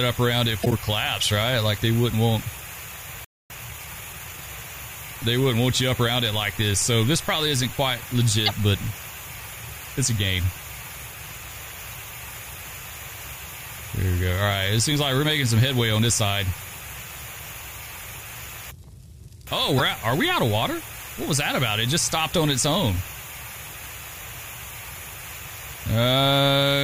up around it for collapse, right? Like they wouldn't want they wouldn't want you up around it like this. So this probably isn't quite legit, but it's a game. There we go. All right, it seems like we're making some headway on this side. Oh, we're are we out of water? What was that about? It just stopped on its own. Uh,